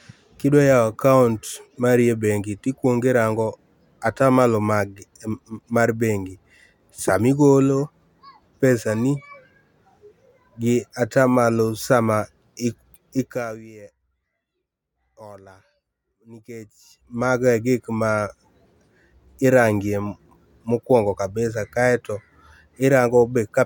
kidwa yao accaount mari e bengi tikuong irango atamalo mag mar bengi sama igolo pesani gi atamalo sama ikawie hola, nikech mago e gikma irangie mokuongo kabisa kaito irango be ka